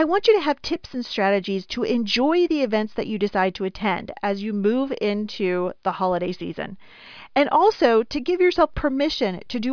want you to have tips and strategies to enjoy the events that you decide to attend as you move into the holiday season. And also to give yourself permission to do